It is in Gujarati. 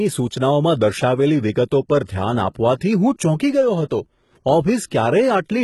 સૂચનાઓમાં દર્શાવેલી વિગતો પર ધ્યાન આપવાથી હું ચોંકી ગયો હતો. ઓફિસ ક્યારેય આટલી